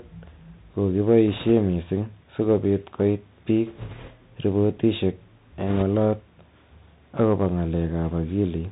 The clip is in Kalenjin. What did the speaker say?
kokiboishe mising sikobit koit bik repotishek eng olot akobo ng'alek ab akilit.